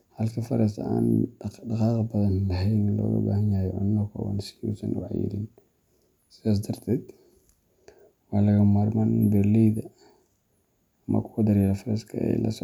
halka faraska aan dhaqaaq badan lahayn looga baahan yahay cunno kooban si uusan u cayilin. Sidaas darteed, waa lagama maarmaan in beeraleyda ama kuwa daryeela faraska ay la